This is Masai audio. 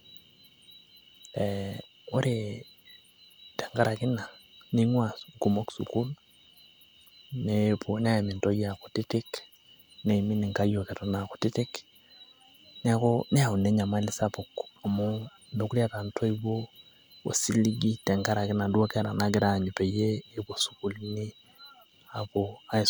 enkisuma.ee ore tenkaraki ina neyami ntoyie aa kutitik, neimin inkayiok aa kutitik. neyau ina enymali sapuk. neeku meekure eeta intoiwuo osiligi tenkaraki inaaduo kera epuo sukuulini